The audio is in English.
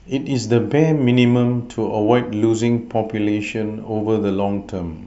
it is the bare minimum to avoid losing population over the long term